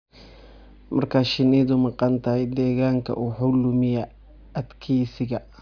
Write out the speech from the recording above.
Marka shinnidu maqan tahay, deegaanku wuxuu lumiyaa adkaysigiisa.